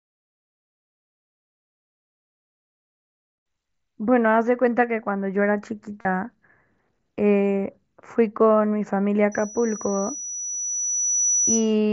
Bueno, haz de cuenta que cuando yo era chiquita, eh, fui con mi familia a Acapulco y